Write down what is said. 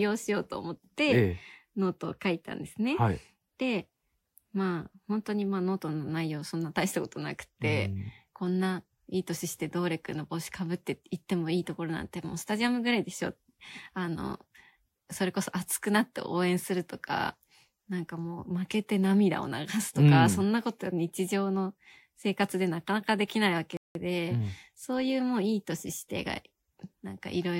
用しようと思って、ノートを書いたんですね。はい、で、まあ、本当にまあノートの内容そんな大したことなくて、うん、こんないい年してドーレクの帽子かぶって行ってもいいところなんてもうスタジアムぐらいでしょ。あの、それこそ熱くなって応援するとか、なんかもう負けて涙を流すとか、うん、そんなこと日常の生活でなかなかできないわけで、うん、そういうもういい年してが、なんかいろい